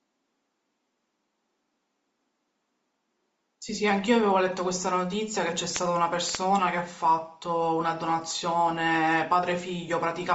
Sì, sì, anch'io avevo letto questa notizia che c'è stata una persona che ha fatto una donazione padre-figlio